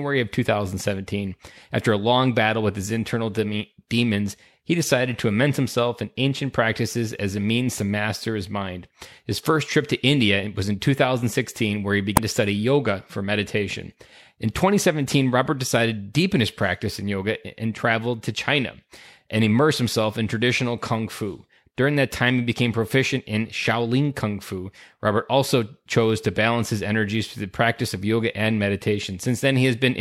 of 2017 after a long battle with his internal de- demons, he decided to immerse himself in ancient practices as a means to master his mind. His first trip to India was in 2016, where he began to study yoga for meditation. In 2017, Robert decided to deepen his practice in yoga and traveled to China and immerse himself in traditional kung fu. During that time, he became proficient in Shaolin Kung Fu. Robert also chose to balance his energies through the practice of yoga and meditation. Since then, he has been